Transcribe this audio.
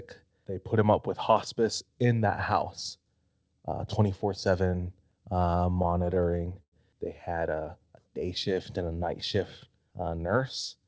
They put him up with hospice in that house, uh, 24 uh, 7 uh, monitoring. They had a, a, day shift and a night shift uh, nurse